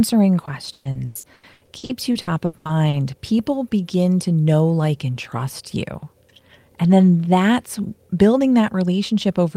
answering questions, keeps you top of mind. People begin to know, like, and trust you. And then that's building that relationship over